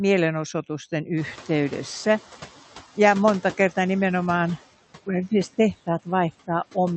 mielenosoitusten yhteydessä. Ja monta kertaa nimenomaan, kun ne tehtaat vaihtaa